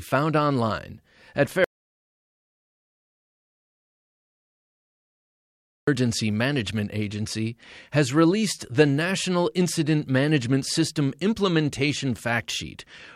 found online at Emergency Management Agency, has released the National Incident Management System Implementation Fact Sheet